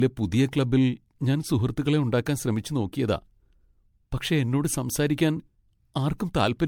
പുതിയ ക്ലബ്ബിൽ ഞാൻ സുഹൃത്തുക്കളെ ഉണ്ടാക്കാൻ ശ്രമിച്ചു നോക്കിയതാ, പക്ഷേ എന്നോട് സംസാരിക്കാൻ ആർക്കും